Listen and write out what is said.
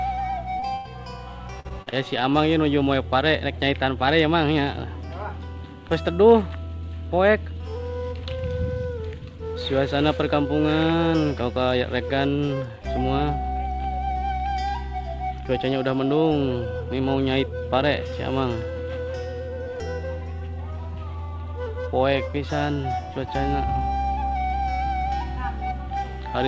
Ayo si Amang ini ya nuju mau pare, rek nyaitan pare ya mang ya. Terus teduh, poek suasana perkampungan kau kayak rekan semua cuacanya udah mendung ini mau nyait pare si amang. poek pisan cuacanya hari